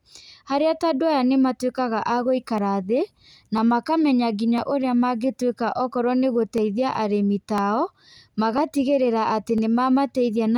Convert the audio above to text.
harĩa ta andũ aya nĩmatuĩkaga a gũikara thĩ na makamenya nginya ũrĩa mangĩtuĩka okorwo nĩ gũteithia arĩmi tao. Magatigĩrĩra atĩ nĩmamateithia